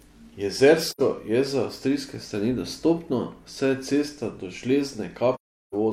Jezersko je z avstrijske strani dostopno, saj je cesta do Žlezne Kaple prevozna.